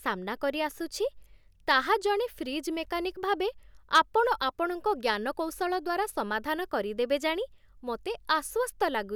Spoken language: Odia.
ସାମ୍ନା କରିଆସୁଛି, ତାହା, ଜଣେ ଫ୍ରିଜ୍ ମେକାନିକ ଭାବେ, ଆପଣ ଆପଣଙ୍କ ଜ୍ଞାନକୌଶଳ ଦ୍ୱାରା ସମାଧାନ କରିଦେବେ ଜାଣି ମୋତେ ଆଶ୍ୱସ୍ତ